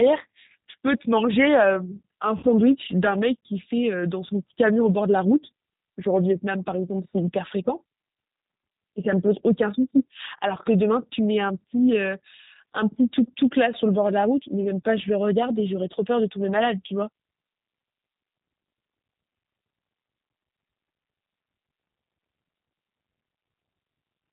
barrières. Je peux te manger euh, un sandwich d'un mec qui fait euh, dans son petit camion au bord de la route. Genre au Vietnam, par exemple, c'est hyper fréquent. Et ça me pose aucun souci. Alors que demain, tu mets un petit, euh, un petit tuk-tuk là sur le bord de la route, mais même pas je le regarde et j'aurais trop peur de tomber malade, tu vois.